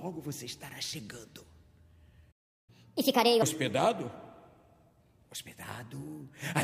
você estará chegando. E ficarei hospedado? Hospedado,